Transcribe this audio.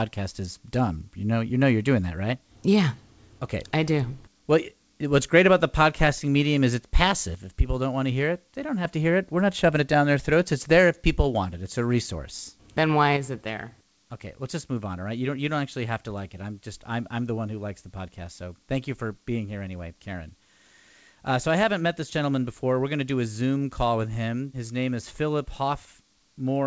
podcast is dumb. You know, you know, you're doing that, right? Yeah. Okay. I do. Well, what's great about the podcasting medium is it's passive. If people don't want to hear it, they don't have to hear it. We're not shoving it down their throats. It's there if people want it. It's a resource. Then why is it there? Okay, let's just move on. All right, you don't you don't actually have to like it. I'm just I'm I'm the one who likes the podcast. So thank you for being here anyway, Karen. Uh, so I haven't met this gentleman before. We're going to do a Zoom call with him. His name is Philip Hoffmore